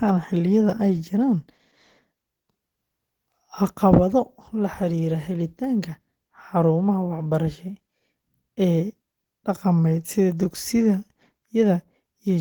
xilliyada ay jiraan caqabado la xiriira helitaanka xarumaha waxbarasho ee dhaqameed sida dugsiyada iyo